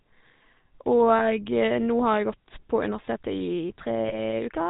Og nå har jeg gått på universitetet i tre uker.